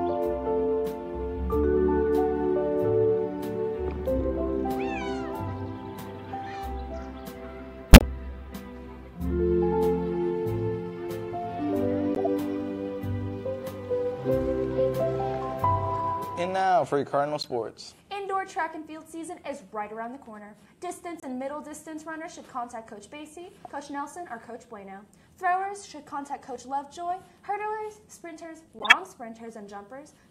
now for your Cardinal sports. Indoor track and field season is right around the corner. Distance and middle distance runners should contact Coach Basie, Coach Nelson, or Coach Bueno. Throwers should contact Coach Lovejoy. Hurdlers, sprinters, long sprinters, and jumpers